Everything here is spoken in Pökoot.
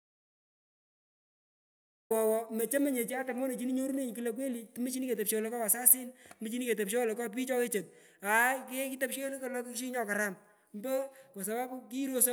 awowo mochomonye chi ata morechini nyorurenyi kulo muchini ketopisho lo nyo wazazin muchini ketopisho lo ngo pich chowechon aay ketopisheno ngo pich nyokaram mpo kwa sapapu kirosoi